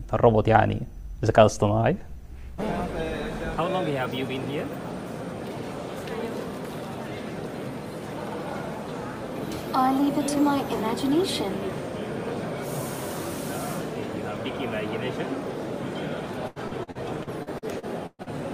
الروبوت يعني الذكاء الاصطناعي؟ long have you been here? I leave it to my imagination. You have big imagination?